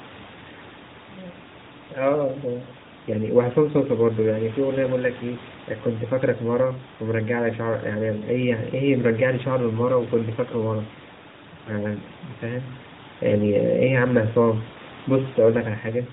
اه والله يعني وعصام صوصة برضو يعني في أغنية بقول لك إيه كنت فاكرك مرة ومرجع لي شعر يعني إيه يعني إيه مرجع لي شعر المرة وكنت فاكره مرة آه فاهم يعني إيه يا عم عصام بص أقول لك على حاجة